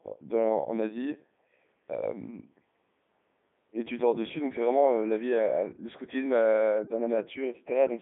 dans- en Asie euh, et tu dors dessus. Donc c'est vraiment euh, la vie, à- à- le scoutisme à- dans la nature, etc. Donc